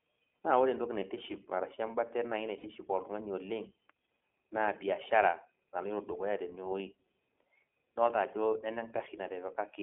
naa ore entoki naitiship arashu embate nai naitiship oltung'ani oleng, naa biashara naloito dukuya tenewoi. Idolta ajo nena egarri natipikaki